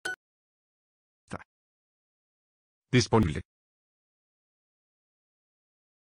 Esta. disponible.